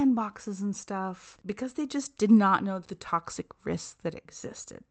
sandboxes and stuff because they just did not know the toxic risks that existed